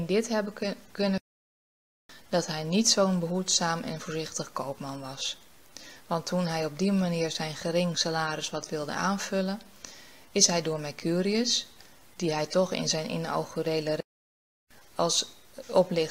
dit hebben kunnen dat hij niet zo'n behoedzaam en voorzichtig koopman was. Want toen hij op die manier zijn gering salaris wat wilde aanvullen, is hij door Mercurius, die hij toch in zijn inaugurele als oplichter